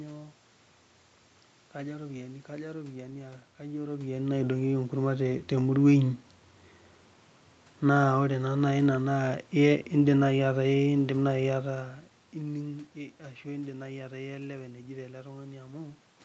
kaja ropiyani naidomgieki enkurma temurua inyi indim nai ataa ining ashu indim nai ataa ielewa enejito eletungani amu